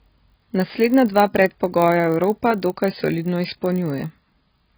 Naslednja dva predpogoja Evropa dokaj solidno izpolnjuje.